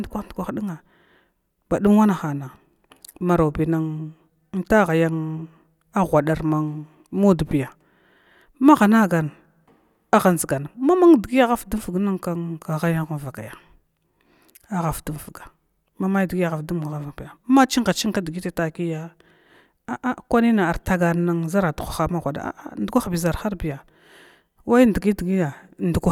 dukwah dukwah damn badum wannahan marobi nn nn tahayan a hwadr mudbiya, maha nagan aha dʒgan mamai dgi aha fdmfg nn khai mavakaya, aha fdmfga mami dgi afdm yaya machiha ching kdgiti takiya a a kwanina artagan n ʒarara dughaha aa ndukwahbi ʒarharye we dgi dgiya ndukwaha